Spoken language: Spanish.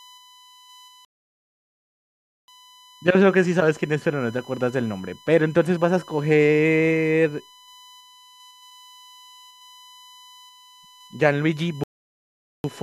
Yo creo que sí sabes quién es, pero no te acuerdas del nombre. Pero entonces vas a escoger Gianluigi